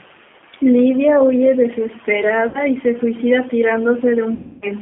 Libia huye desesperada y se suicida tirándose de un puente.